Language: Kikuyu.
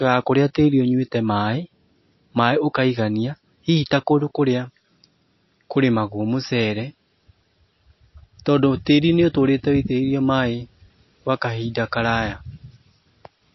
kũria tĩĩri ũnyuĩte maaĩ, maaĩ ũkaigania hihi ta kũndũ kũria kũrĩmagwo mũcere tondũ tĩĩri nĩũtũrĩte wĩitĩrĩirio maaĩ gwa kahinda karaya,